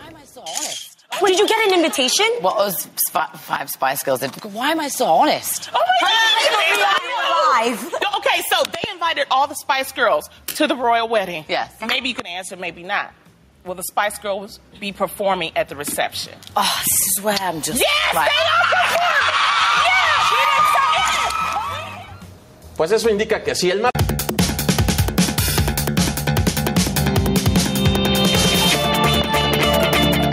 Did you get an invitation? What was Five Spice Girls? Why am I so honest? Oh my God! Alive. invited all the Spice Girls to the royal wedding. Yes. Maybe you can answer, maybe not. Will the Spice Girls be performing at the reception? Oh, this is where I'm just. Yes, like... they are performing. Yes. Pues eso indica que si el